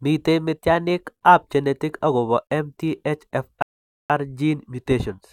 Miten mityaaniikap genetic akopo MTHFR gene mutations.